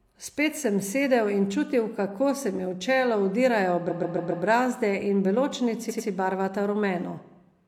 Spet sem sedel in čutil, kako se mi v čelo vtirajo brazde in beločnici barvata rumeno.